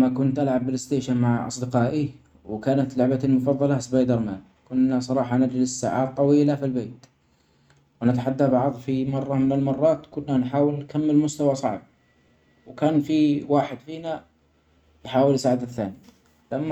كنت العب بلايستيشن مع اصدقائي وكانت لعبتي المفضله سبايدرمان. كنا صباحا نجلس ساعات طوييله في البيت وننحدي بعض في مره من المرات كنا نحاول كمل مستوي صعب وكان في واحد فينا بيحاول يساعد الثاني لما